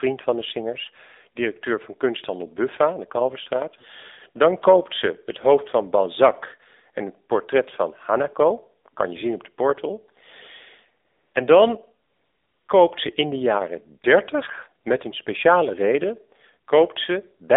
vriend van de zingers, directeur van kunsthandel Buffa aan de Kalverstraat. Dan koopt ze het hoofd van Balzac en het portret van Hanako, kan je zien op de portal. En dan koopt ze in de jaren 30, met een speciale reden, koopt ze bij